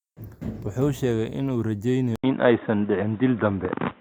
Wuxuu sheegay in uu rajaynayo in aysan dhicin dil dambe.